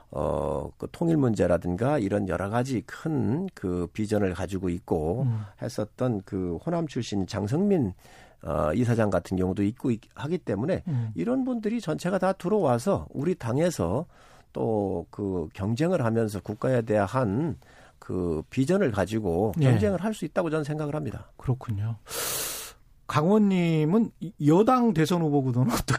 어, 그 통일 문제라든가 이런 여러 가지 큰 그 비전을 가지고 있고 음. 했었던 그 호남 출신 장성민 어, 이사장 같은 경우도 있고 있, 하기 때문에 음. 이런 분들이 전체가 다 들어와서 우리 당에서 또 그 경쟁을 하면서 국가에 대한 그 비전을 가지고 예. 경쟁을 예. 할수 있다고 저는 생각을 합니다. 그렇군요. 강원님은 여당 대선 후보 구도는 어떻게